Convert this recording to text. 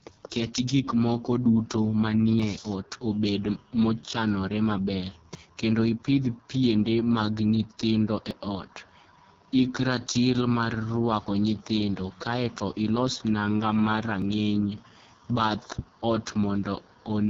Ket gik moko duto manie ot obed mochanore maber, kendo ipedh piende mag nyithindo ot, ik ratil mar rwako nyithindo, kae to ilos nanga mag rageng' e bath ot mondo